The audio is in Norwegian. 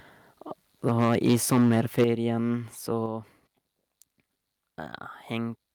Og i sommerferien så heng